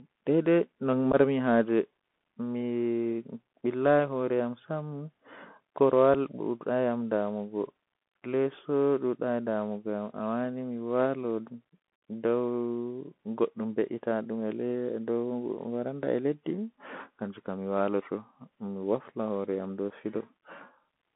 hoyi ko